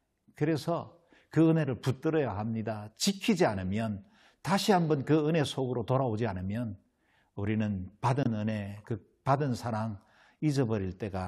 그래서 그 은혜를 붙들어야 합니다. 지키지 않으면 다시 한번 그 은혜 속으로 돌아오지 않으면 우리는 받은 은혜, 그 받은 사랑 잊어버릴 때가